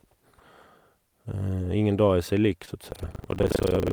Ingen dag er seg lik, så å si, og det er så jeg